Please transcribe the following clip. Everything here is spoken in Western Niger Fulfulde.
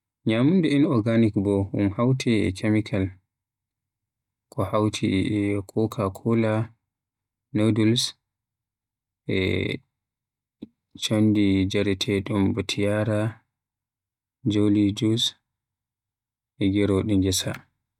Ñyamunda inorganic bo un hawte e kemikal ko hawti coca-cola, Noodle, e chondi njareetedun ba Tiara, Jolyjus e gerode ngesa.